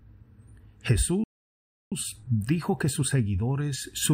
Jesús dijo que sus seguidores